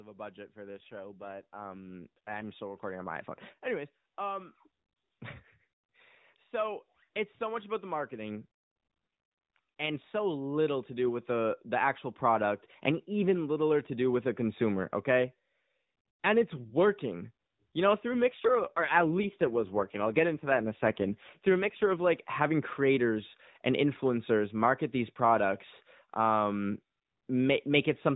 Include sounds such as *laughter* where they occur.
of a budget for this show, but um, I'm still recording on my iPhone. Anyways, um, *laughs* so it's so much about the marketing and so little to do with the the actual product and even littler to do with the consumer, okay? And it's working. You know, through mixture of, or at least it was working. I'll get into that in a second. Through a mixture of like having creators and influencers market these products um, ma- make it something